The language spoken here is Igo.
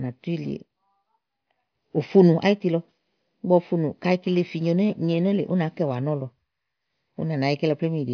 nà tù yili õfunù áyiti lɔ igbɔ ɔfunù, kàyi kile fìinye nyo né ye nélèe ú nàá kɛ̀ wa